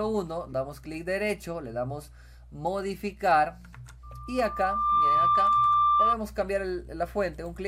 1, damos clic derecho, le damos modificar y acá, miren acá, podemos cambiar la fuente, un clic.